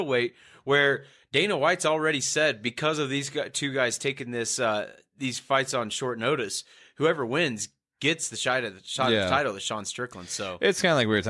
middleweight, where Dana White's already said because of these two guys taking this uh, these fights on short notice, whoever wins gets the shot of the shot yeah. the title to Sean Strickland. So it's kind of like we were